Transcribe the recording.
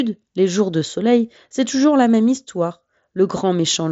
les jours de soleil, c'est toujours la même histoire. Le grand méchant loup